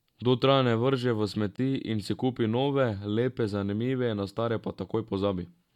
Dotrajane vrže v smeti in si kupi nove, lepe zanimive, na stare pa takoj pozabi.